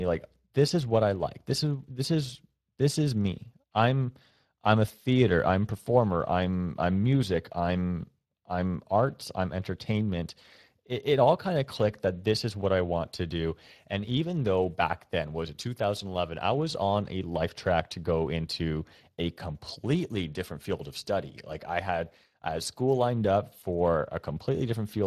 like this is what I like. This is this is this is me. I'm I'm a theater. I'm performer. I'm I'm music. I'm I'm arts. I'm entertainment it, it all kind of clicked that this is what I want to do. And even though back then, was it 2011, I was on a life track to go into a completely different field of study. Like I had I had school lined up for a completely different field